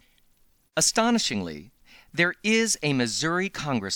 Astonishingly, there is a Missouri congressman